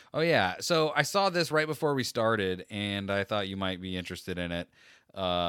Oh yeah. So I saw this right before we started and I thought you might be interested in it. Uh